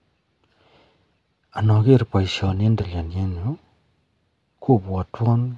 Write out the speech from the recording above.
Anker baishoni en en Yu kobwatwon